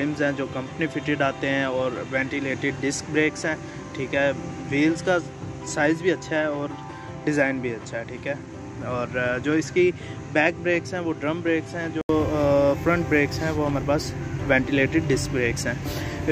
RIMS हैं जो company fitted आते हैं और वेंटिलेटेड डिस्क ब्रेक्स हैं ठीक है व्हील्स का साइज़ भी अच्छा है और डिज़ाइन भी अच्छा है ठीक है और जो इसकी बैक ब्रेक्स हैं वो ड्रम ब्रेक्स हैं जो फ्रंट ब्रेक्स हैं वो हमारे पास वेंटिलेटेड डिस्क ब्रेक्स हैं